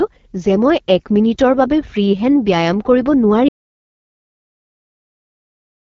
যে মই এক মিনিটৰ বাবে ফ্ৰি হেণ্ড ব্যায়াম কৰিব নোৱাৰিম,